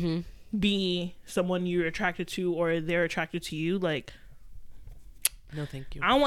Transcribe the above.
mm-hmm. be someone you're attracted to or they're attracted to you, like no, thank you. I don't